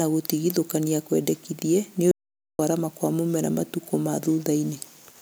na gũtigithũkania kwendekithie nĩũndũ kwarama kwa mũmera matukũ ma thuthainĩ